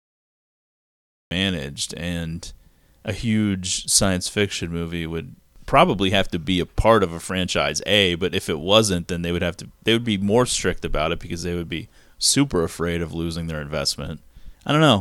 micromanaged, and a huge science fiction movie would probably have to be a part of a franchise A, but if it wasn't, then they would have to they would be more strict about it because they would be super afraid of losing their investment. I don't know.